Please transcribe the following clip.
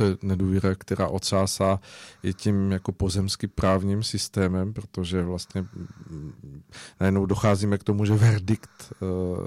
nedůvěra, která otřásá i tím jako pozemský právním systémem, protože vlastně mm, mm, najednou docházíme k tomu, že verdikt uh,